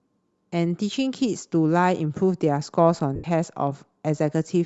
and teaching kids to lie improve their scores on tests of executive